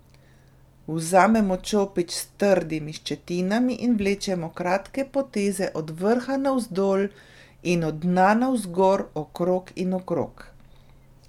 Vzamemo čopič s trdimi ščetinami in vlečemo kratke poteze od vrha navzdol in od dna navzgor okrog in okrog.